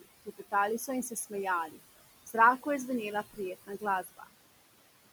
klepetali so in se smejali, v zraku je zvenela prijetna glasba.